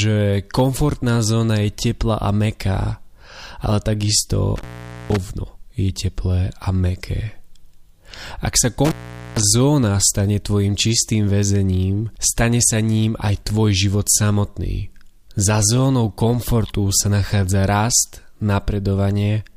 že komfortná zóna je tepla a meká, ale takisto hovno je teplé a meké. Ak sa zóna stane tvojim čistým väzením, stane sa ním aj tvoj život samotný. Za zónou komfortu sa nachádza rast, napredovanie